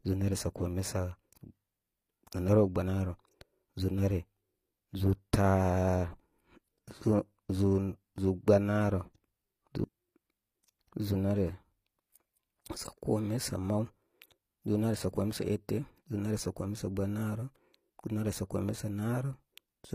ʒu̍u̍ nare sa kome sa naraw gba naarə, ʒùu̍ nare sa kome sa naraw gba naarə, ʒùu̍ nare ʒùu̍ taa, ʒùu̍, ʒùu̍ gbanaarə, ʒùu̍ ʒùu̍ nare, sa kome sa mal. ʒùu̍ nare sa kome sa ete, ʒùu̍ nare sa kome sa gbanarə, ʒùu̍ nare sa kome sa gbanarə, ʒùu̍